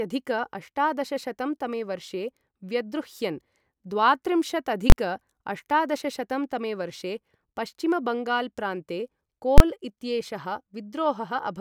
अष्टादशशतं तमे वर्षे व्यद्रुह्यन्, द्वात्रिंशदधिक अष्टादशशतं तमे वर्षे पश्चिमबङ्गाल प्रान्ते कोल इत्येषः विद्रोहः